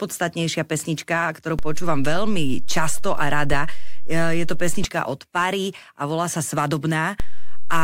najpodstatnejšia pesnička, ktorú počúvam veľmi často a rada, e, je to pesnička od Pary a volá sa Svadobná.